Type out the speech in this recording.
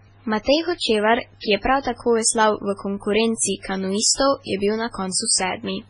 Matej Hočevar, ki je prav tako veslal v konkurenci kanuistov, je bil na koncu sedmi.